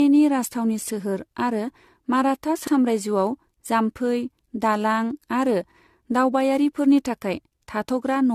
पुणेनि राजथावनि सोहोर आरो माराथा साम्रायजोआव जाम्फै, दालां आरो दावबायारिफोरनि थाखाय थाथ'ग्रा